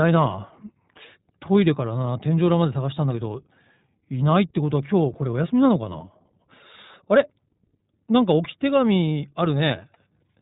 ないな。トイレからな、天井裏まで探したんだけど、いないってことは今日これお休みなのかなあれなんか置き手紙あるね。